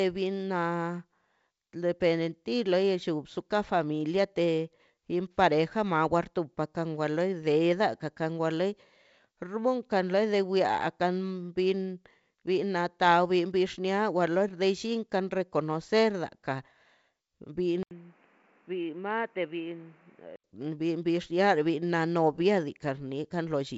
bin nad ledi nipi lo yell chuza ka familia bin pareja ma war tu leida kan wa lei runkan le de wia akan bin bi na xta bix nia wa lor delli kan reconocer daka bin bin mate bin bix nia novia de garnie kalo